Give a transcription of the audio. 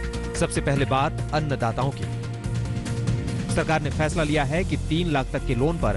हैं सबसे पहले बात अन्नदाताओं की सरकार ने फैसला लिया है कि तीन लाख तक के लोन पर